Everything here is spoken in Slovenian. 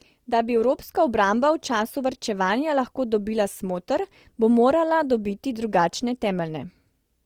Da bi evropska obramba v času varčevanja lahko dobila smoter, bo morala dobiti drugačne temelje.